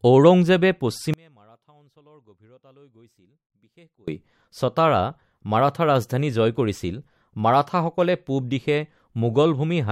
ঔৰংজেবে পশ্চিমে, মাৰাঠা অঞ্চলৰ গভীৰতালৈ গৈছিল, বিশেষকৈ সতাৰা (মাৰাঠা ৰাজধানী) জয় কৰিছিল, মাৰাঠাসকলে পূৱদিশে মোগল ভূমি